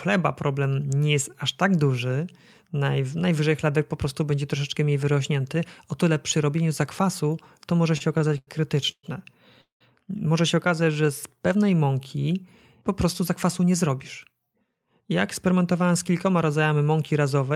chleba problem nie jest aż tak duży, najwyżej chlebek po prostu będzie troszeczkę mniej wyrośnięty. O tyle przy robieniu zakwasu to może się okazać krytyczne. Może się okazać, że z pewnej mąki po prostu zakwasu nie zrobisz. Ja eksperymentowałem z kilkoma rodzajami mąki razowej